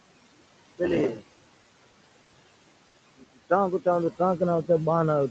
جائون۔ بیلی ٹانک اچائون تو ٹانک نا اچی بانھ